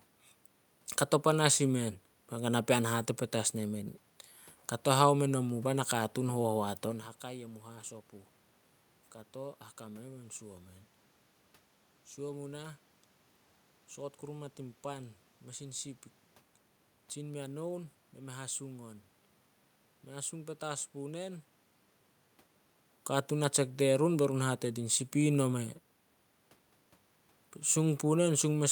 Kato panas imen, bein kana pean hate petas nenem, "Kato haome nomu bah nakatuun hohoat on, haka yem mun hasop uh." Kato haka me youh bemen suo men. Suo mu nah, soot kuru oma tin pan, mes in sip tsin mea noun be me hasung on. Me hasung petas punen, katun na tsek dierun, be run hate di sip i ih nome. Sung punen, me sung mes